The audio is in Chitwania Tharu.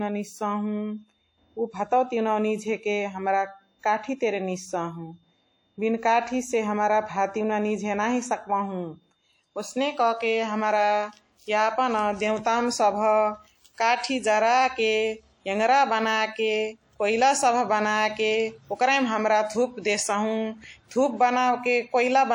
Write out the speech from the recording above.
निझसाहु । उ भातवा तिउनावा निझके हमरा काठी तेने निझसाहु । बिन काठिसे हमरा भात तिउना निझे नाही सकबाहु । ओसने कके हमरा यापन देउतावनी सबह काठी जराके एङरा बनाके, कोइला सबह बनाके, ओकरही मा हमरा धुप देसहु । धुप बनावके कोइला